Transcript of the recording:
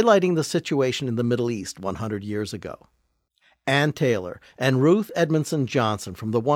highlighting the situation in the Middle East 100 years ago. Ann Taylor and Ruth Edmondson Johnson from the